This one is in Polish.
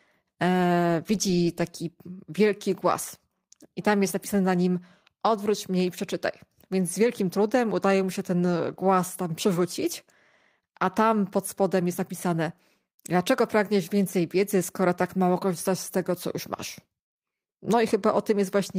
e, widzi taki wielki głaz i tam jest napisane na nim odwróć mnie i przeczytaj. Więc z wielkim trudem udaje mu się ten głaz tam przerzucić, a tam pod spodem jest napisane Dlaczego pragniesz więcej wiedzy, skoro tak mało korzystasz z tego, co już masz? No i chyba o tym jest właśnie